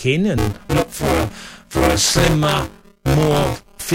in and look for a for a slimmer more